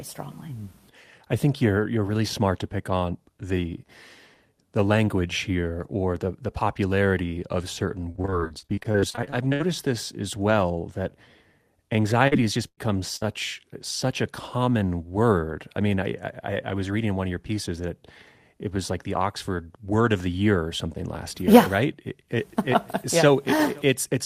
strongly. Hmm. I think you're you're really smart to pick on the the language here or the, the popularity of certain words because I, I've noticed this as well that anxiety has just become such such a common word. I mean, I, I, I was reading one of your pieces that it was like the Oxford Word of the Year or something last year, yeah. right? It, it, it, yeah. So it's it's